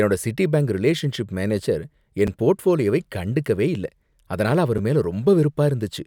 என்னோட Citibank relationship manager என் போர்ட்ஃபோலியோவ கண்டுக்கவே இல்ல, அதனால அவர்மேல ரொம்ப வெருப்பா இருந்துச்சு.